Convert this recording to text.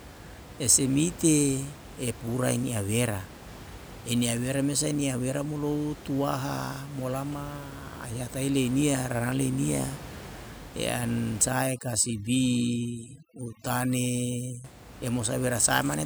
ese mite e purai ni'a wera e ni wera mesae niya wera mulou tuwaha molama ahiatai leinia rana leinia i an sahae kasibi utane e mosae wera sae mane